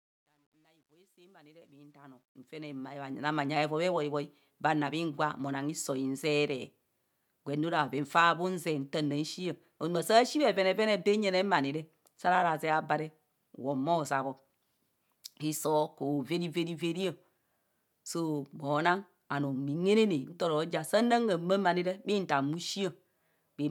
Nda naa ivi asee mani re bhitaan o nfene nang bhanyi aerobee bhaebhai ba na bhi gwa mo nang hiso hinzeeree gwenne ara bhoven faa bhuzee nta ran shio. Ozama saa shi bhevenevene baan jen mani saa rara zee abare bhuwong bha zabho hiso hoku veriveriveri o zo monang anum bhi haanana nto ja saa nang haa mama anire bhuntaa bhushio bhin